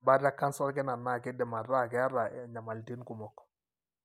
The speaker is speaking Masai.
embaata e canser olkina na kindim ata keeta enyamalitin kumok.